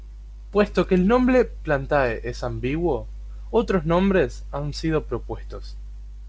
Puesto que el nombre Plantae es ambiguo, otros nombres han sido propuestos.